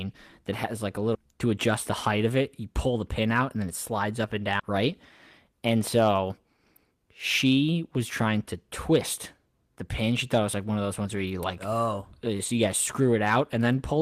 that has like a little to adjust the height of it. You pull the pin out and then it slides up and down. Right. And so she was trying to twist the pin. She thought it was like one of those ones where you like, oh, uh, so you guys screw it out and then pull